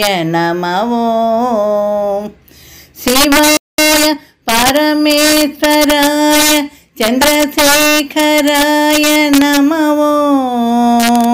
नमो शिवाय परमेश्वराय चन्द्रशेखराय नमो